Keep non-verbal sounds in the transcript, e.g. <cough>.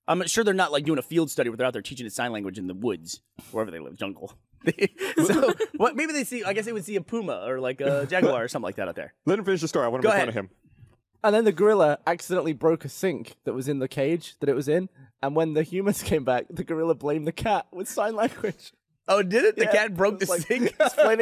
I'm sure they're not like doing a field study where they're out there teaching it sign language in the woods, wherever they live, jungle. <laughs> so <laughs> what? Maybe they see. I guess they would see a puma or like a <laughs> jaguar or something like that out there. Let him finish the story. I want to Go make fun of him. And then the gorilla accidentally broke a sink that was in the cage that it was in. And when the humans came back, the gorilla blamed the cat with sign language. Oh, did it? The yeah, cat broke the like, sink. <laughs> explaining